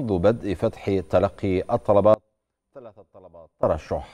بدء فتح تلقي الطلبات ترشح